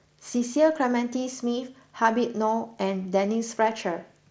Cecil Clementi Smith Habib Noh and Denise Fletcher